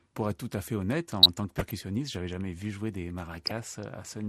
pour être tout à fait honnête, en tant que percussionniste, j'avais jamais vu jouer des maracas euh, à ce